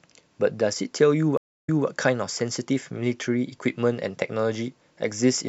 but does IT tell you what kind of sensitive military equipment and technology exist